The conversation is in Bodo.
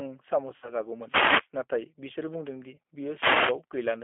आं साम'सा जागौमोन, नाथाय बिसोर बुंदों दि बेयो स्ट'कआव गैलानो।